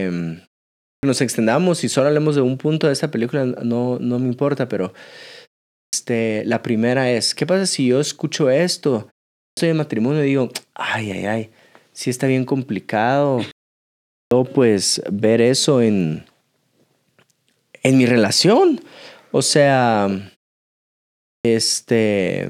Eh, nos extendamos y solo hablemos de un punto de esta película, no, no me importa, pero este, la primera es, ¿qué pasa si yo escucho esto estoy en matrimonio y digo, ay, ay, ay, sí está bien complicado. yo pues ver eso en, en mi relación. O sea, este,